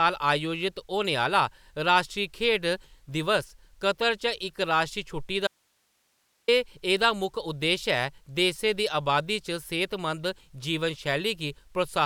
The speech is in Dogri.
साल आयोजत होने आह्‌‌‌ला राश्ट्री खेढ दिवस कतर च इक राश्ट्री छुट्टी एह्‌‌‌दा मुक्ख उद्देश ऐ देशै दी अबादी च सेहतमंद जीवन शैली गी प्रोत्साहत